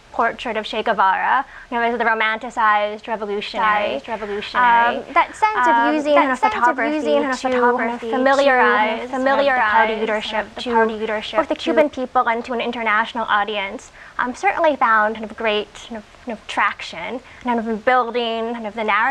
portrait of Che Guevara, you know, as the romanticized revolutionary. Um, that sense of using kind of photography to kind of familiarize kind of the party leadership to both the Cuban people and to an international audience um, certainly found kind of great kind of, kind of traction, kind of rebuilding kind of the